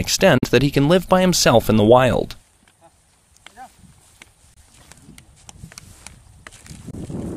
extent that he can live by himself in the wild.